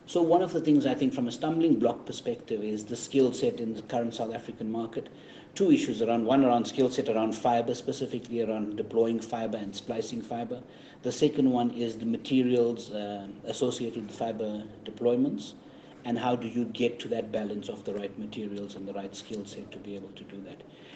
So one of the things I think from a stumbling block perspective is the skill set in the current South African market. Two issues around one around skill set around fiber, specifically around deploying fiber and splicing fiber. The second one is the materials uh, associated with fiber deployments and how do you get to that balance of the right materials and the right skill set to be able to do that.